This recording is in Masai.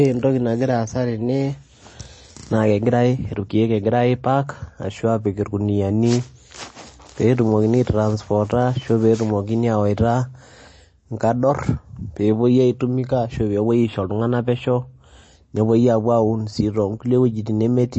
entoki nagira aasa tene naa kegirai irkeek egirai aipack ashu aapik irkuniani peetumokini aitransporta ashu peetumokini ayawaita nkador peepui aitumika ashu peepuoi aisho iltung'anak pesho, nepuoi aapuo aaun sii too nkulie wojitin nemetii.